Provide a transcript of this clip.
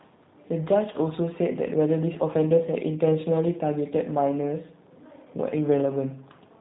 the judge also said that whether these offenders had intentionally targeted minors was irrelevant